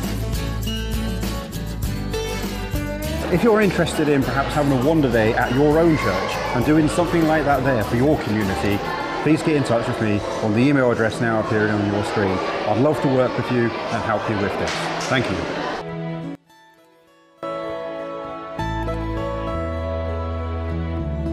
If you're interested in perhaps having a wonder day at your own church and doing something like that there for your community, please get in touch with me on the email address now appearing on your screen. I'd love to work with you and help you with this. Thank you.